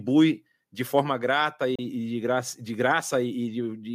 de forma grata e, e de, graça, de graça e de, de,